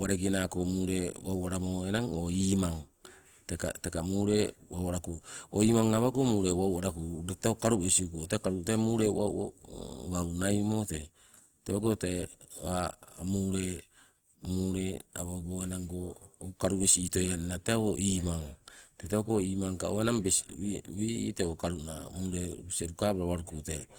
walenge nako muule wau alamo enang o imang teka teka muule wau alako. O imang awango muule wau alako ule tee o tee kalu wesi uko ule tee kalu tee wau naiumo tee tewago tee muule, muule awogo enango kalu wesi itoienna tee o imang, tewago imangka o enang wesi wi'i tee o kaluna, muule lobisai lukabalawaluko tee.